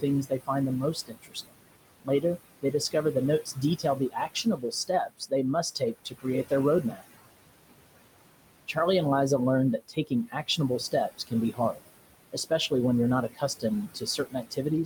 things they find the most interesting. Later, they discover the notes detail the actionable steps they must take to create their roadmap. Charlie and Liza learned that taking actionable steps can be hard, especially when you're not accustomed to certain activities or